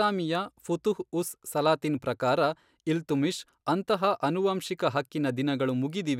ಇಸಾಮಿಯ ಫುತುಹ್ ಉಸ್ ಸಲಾತಿನ್ ಪ್ರಕಾರ, ಇಲ್ತುಮಿಷ್ ಅಂತಹ ಅನುವಂಶಿಕ ಹಕ್ಕಿನ ದಿನಗಳು ಮುಗಿದಿವೆ